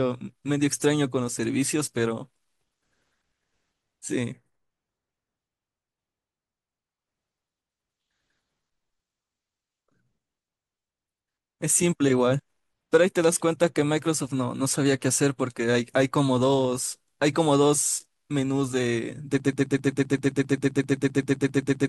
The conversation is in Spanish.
medio extraño con los servicios, pero sí, es simple igual. Pero ahí te das cuenta que Microsoft no, no sabía qué hacer porque hay, hay como dos, hay como dos menús de, de